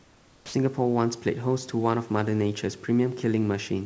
Singapore once played host to one of Mother Nature's premium killing machines